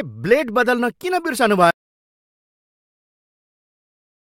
blade बदल्न किन बिर्सनुभयो